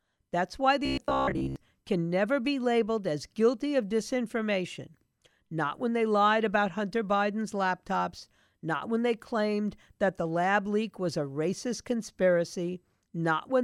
That's why the authorities can never be labeled as guilty of disinformation. Not when they lied about Hunter Biden's laptops, not when they claimed that the lab leak was a racist conspiracy, not when